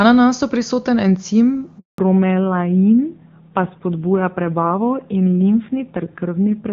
ananasu prisoten encim bromelain pa spodbuja prebavo in limfni ter krvni